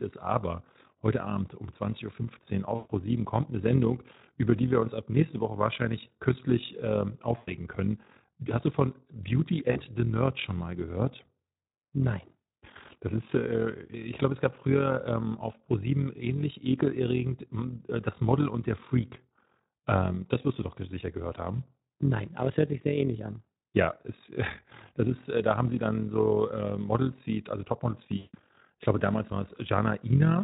ist. Aber heute Abend um 20.15 Uhr auf Pro7 kommt eine Sendung, über die wir uns ab nächste Woche wahrscheinlich köstlich äh, aufregen können. Hast du von Beauty and the Nerd schon mal gehört? Nein. Das ist, äh, ich glaube, es gab früher ähm, auf Pro7 ähnlich ekelerregend äh, das Model und der Freak. Ähm, das wirst du doch sicher gehört haben. Nein, aber es hört sich sehr ähnlich an. Ja, es, das ist, äh, da haben sie dann so äh, Models wie, also Topmodels wie, ich glaube damals war es Jana Ina